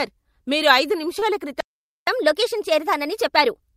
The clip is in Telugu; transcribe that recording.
మీరు ఐదు నిముషాల క్రితం లొకేషన్ చేరతానని చెప్పారు. ఎక్కడ